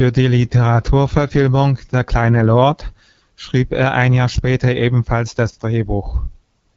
die Literaturverfilmung "Der kleine Lord" schrieb er ein Jahr später ebenfalls das Drehbuch.